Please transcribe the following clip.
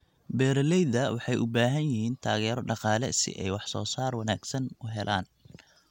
Beeralayda waxay u baahan yihiin taageero dhaqaale si ay wax soo saar wanaagsan u helaan.